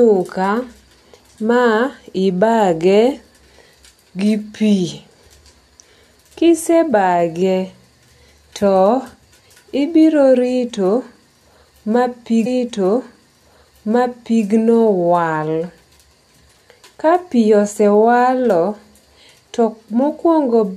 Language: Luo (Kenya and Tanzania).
nyuka ma ibage gi pi. Kisebage to ibiro rito ma pigno wal. Ka pi osewalo to mokwongo